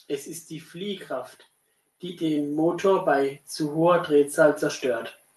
Es ist die Fliehkraft, die den Motor bei zu hoher Drehzahl zerstört.